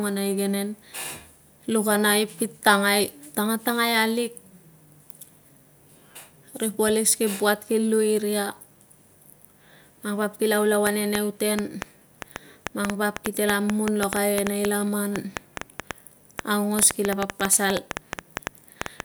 na igenen luk a naip ki tangai tangatangai alik ri polis ki buat ki lu iria mang vap kila ulau ane new ten mang vap kite la mun lokai e nei laman aungos kila papasal